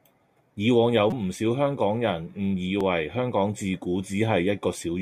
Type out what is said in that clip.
以往有唔少香港人誤以為香港自古只係一個小漁